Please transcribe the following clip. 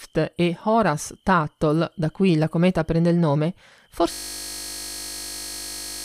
e Horace Tuttle, da cui la cometa prende il nome, forse scoprirono